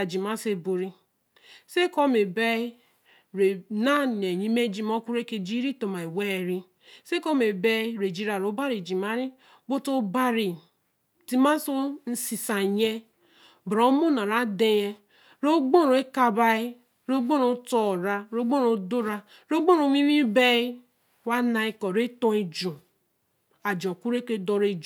jima oso ebori se kɔ mɛ bai rɛ fiajima oso ebori se kɔ mɛbɛirɛ naa nnɛ nnyimɛ jima oku reke jiiri ta wɛɛɛ ri se kɔ mɛ bɛi rɛ̃ jirarũ ɔbari jima ri bɔti ɔbari tima oso nsisa nyɛ bɔrɔ mɔnaru adɛ nyɛ rɔ gbɔru ka bi rɔ gbɔru ɔtɔɔra. rɔ gbɔru odo ra. rɔ gbɔru winwi bɛi wa nai kɔ r tɔeju ajɛ oku rɛ dɔrieju